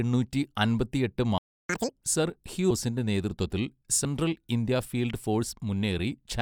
ആയിരത്തിഎണ്ണൂറ്റിഅൻപതിഎട്ട് മാർച്ചിൽ, sir Hugh റോസിന്റെ നേതൃത്വത്തിൽ സെൻട്രൽ ഇന്ത്യ ഫീൽഡ് ഫോഴ്സ് മുന്നേറി,